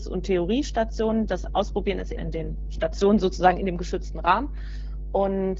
und Theoriestationen. Das Ausprobieren ist in den Stationen sozusagen in dem geschützten Rahmen. Und